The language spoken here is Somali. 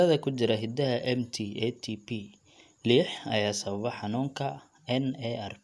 ku jira hiddaha MT ATP lix ayaa sababa xanuunka NARP.